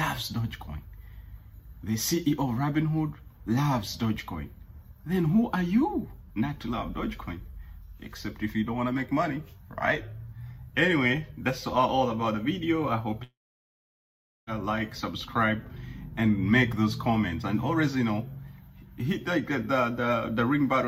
loves Dogecoin. The CEO of Robinhood loves Dogecoin. Then who are you not to love Dogecoin? Except if you don't want to make money, right? Anyway, that's all about the video. I hope like, subscribe, and make those comments. And always, you know, hit like uh, the, the, the ring button